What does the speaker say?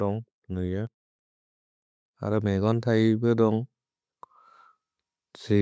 तोन्ग्, नुइअ। अर मेगन् थैअ इप तोन्ग्, सि